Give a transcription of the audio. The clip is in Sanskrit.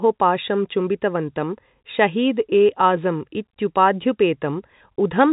पाशं चुम्बितवन्तं, शहीद् ए आज़म् इत्युपाध्युपेतम्